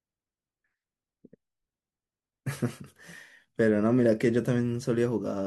pero no, mira que yo también solía jugar